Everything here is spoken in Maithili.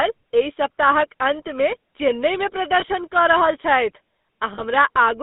एहि सप्ताहक अन्तमे चेन्नईमे प्रदर्शन कऽ रहल छथि आ हमरा आगूक